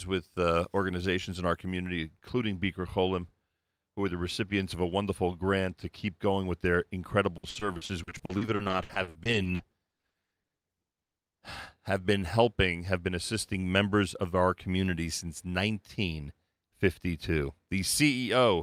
with uh, organizations in our community, including Bikur Cholim, who are the recipients of a wonderful grant to keep going with their incredible services, which, believe it or not, have been have been helping, have been assisting members of our community since 19- 52. The CEO